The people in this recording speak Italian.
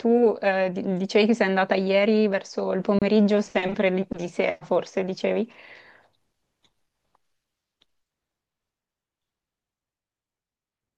Tu eh, di- dicevi che sei andata ieri verso il pomeriggio, sempre di, di sera, forse dicevi.